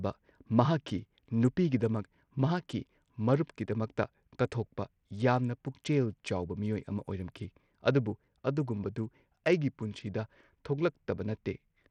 ꯃꯍꯥꯛꯀꯤ ꯅꯨꯄꯤꯒꯤꯗꯃꯛ ꯃꯍꯥꯛꯀꯤ ꯃꯔꯨꯞꯀꯤꯗꯃꯛꯇ ꯀꯠꯊꯣꯛꯄ ꯌꯥꯝꯅ ꯄꯨꯛꯆꯦꯜ ꯆꯥꯎꯕ ꯃꯤꯑꯣꯏ ꯑꯃ ꯑꯣꯏꯔꯝꯈꯤ ꯑꯗꯨꯕꯨ ꯑꯗꯨꯒꯨꯝꯕꯗꯨ ꯑꯩꯒꯤ ꯄꯨꯟꯁꯤꯗ ꯊꯣꯛꯂꯛꯇꯕ ꯅꯠꯇꯦ